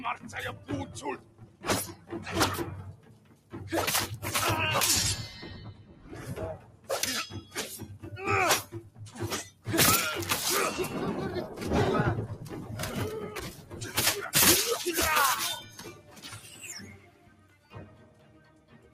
Bootsult!